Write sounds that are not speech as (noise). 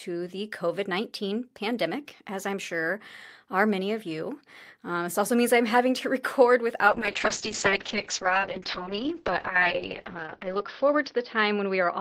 to the COVID 19 pandemic, as I'm sure are many of you. Uh, this also means I'm having to (laughs) record without my trusty sidekicks, Rob and Tony, but I, uh, I look forward to the time when we are all